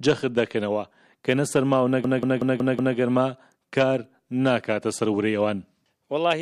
جەخت دەکەنەوە کە نە سەرما و نەگەرما کار ناکاتە سەرورەیەوان والله